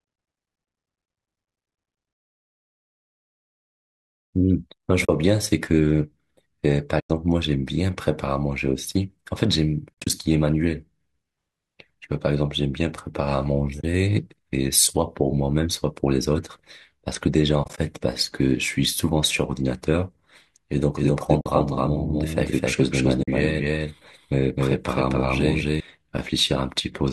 Mm. Moi, je vois bien, c'est que, euh, par exemple, moi, j'aime bien préparer à manger aussi. En fait, j'aime tout ce qui est manuel. Tu vois, par exemple, j'aime bien préparer à manger, et soit pour moi-même, soit pour les autres. Parce que déjà, en fait, parce que je suis souvent sur ordinateur, et donc de prendre un moment, de faire quelque chose de manuel, euh, préparer à manger, réfléchir un petit peu aux